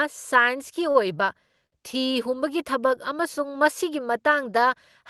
ꯁꯥꯏꯟꯁꯀꯤ ꯑꯣꯏꯕ ꯊꯤꯍꯨꯝꯕꯒꯤ ꯊꯕꯛ ꯑꯃꯁꯨꯡ ꯃꯁꯤꯒꯤ ꯃꯇꯥꯡꯗ